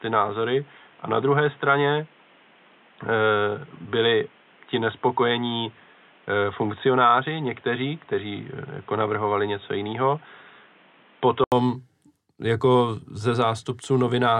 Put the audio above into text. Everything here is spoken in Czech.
ty názory. A na druhé straně byli ti nespokojení Eh, funkcionáři, někteří, kteří eh, jako navrhovali něco jiného. Potom jako ze zástupců novinářů,